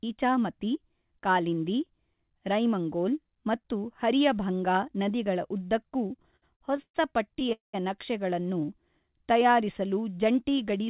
ಇಚಾಮತಿ, ಕಾಲಿಂದಿ, ರೈಮಂಗೋಲ್ ಮತ್ತು ಹರಿಯಭಂಗಾ ನದಿಗಳ ಉದ್ದಕ್ಕೂ ಹೊಸ ಪಟ್ಟಿಯ ನಕ್ಷೆಗಳನ್ನು ತಯಾರಿಸಲು ಜಂಟಿ ಗಡಿ